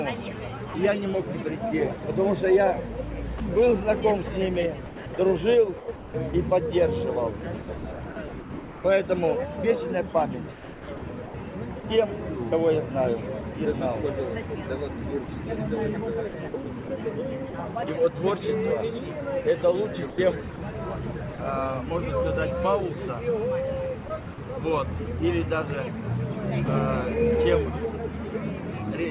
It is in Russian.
я не мог не прийти, потому что я был знаком с ними, дружил и поддерживал. Поэтому вечная память тем, кого я знаю. Єднав. Его творчество – это лучше, чем, а, можно сказать, пауза. Вот. Или даже а, чем